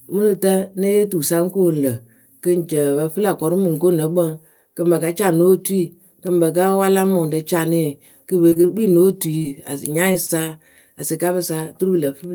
Mɨ nutǝ ŋ́ née yee tu sa ŋ́ koonu lǝ̈ kɨ ŋ ci ǝpǝ fɨ lä kɔrʊ mɨ ŋ ko nǝ kpǝŋ Kɨ ŋ pa ka ca no otui kɨ ŋ pa ka wala mɨ ŋwʊ rɨ canɩɩ kɨ pe ke kpii no otui anyaŋyǝ sa asɩkapǝ sa turu pɨ lǝ fɨ pɨ